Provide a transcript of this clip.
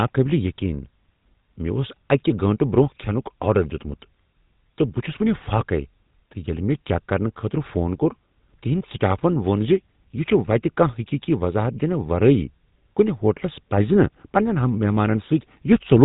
ناقابل یقین۔ مےٚ اوس اکہ گٲنٹہٕ برٛونہہ کھینُک آرڈر دیتمت، تہٕ بہٕ چھس وٕنہ فاقے۔ تہٕ ییٚلہ مےٚ چیک کرنہٕ خٲطرٕ فون کوٚر، تہندۍ سٹافن ووٚن ز یہ چھ وتہِ کانٛہہ حقیقی وضاحت دنہٕ ورٲے۔ کُنہ ہوٹلس پَزِنہٕ پنٛنین مہمانن سۭتۍ یتھ سلوک